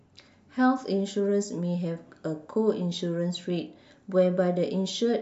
health insurance may have a co insurance rate whereby the insured